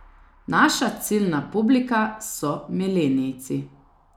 Naša ciljna publika so milenijci.